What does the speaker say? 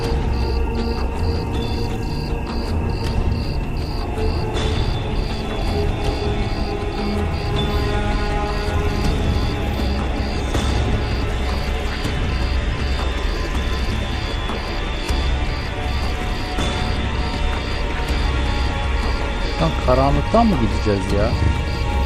yapacağız